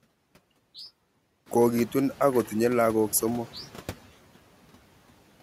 Kogitun ako tinye lagok somok